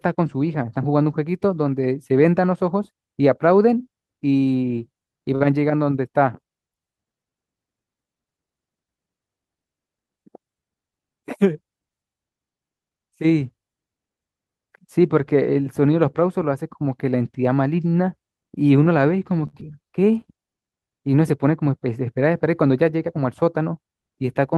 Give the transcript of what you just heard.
está con su hija, están jugando un jueguito donde se vendan los ojos y aplauden y, y van llegando donde está. Sí, Sí, porque el sonido de los aplausos lo hace como que la entidad maligna y uno la ve y como que, ¿qué? Y uno se pone como espe- a esperar, a esperar, y cuando ya llega como al sótano y está con